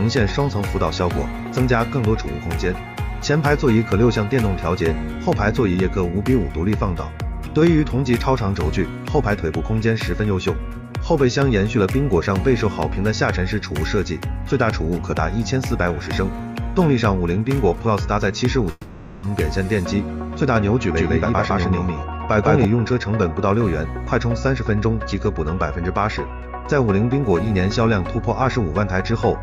现双层辅导效果，增加更多储物空间。前排座椅可六项电动调节，后排座椅也可五比五独立放倒。得益于同级超长轴距，后排腿部空间十分优秀。后备箱延续了宾果上备受好评的下沉式储物设计，最大储物可达一千四百五十升。动力上，五菱缤果 Plus 搭载七十五冷扁线电机，最大扭矩为一百八十牛米。百公里用车成本不到六元，快充三十分钟即可补能百分之八十。在五菱缤果一年销量突破二十五万台之后，